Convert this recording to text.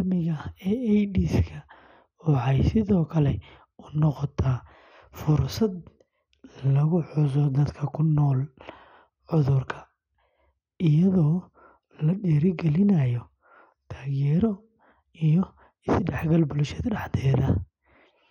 Caalamiga ah ee AIDS-ka waxay sidoo kale u noqotaa fursad lagu xuso dadka ku nool cudurka, iyadoo la dhiirrigelinayo taageero iyo isdhexgal bulshada dhexdeeda.